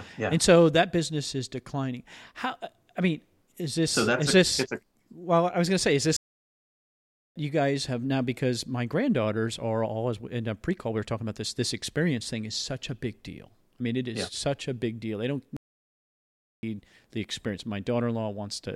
yeah. And so that business is declining. How? I mean, is this? So that's is a, this? A, well, I was going to say, is this you guys have now, because my granddaughters are all as in a pre-call. We were talking about this. This experience thing is such a big deal. I mean, it is yeah. such a big deal. They don't need the experience. My daughter-in-law wants to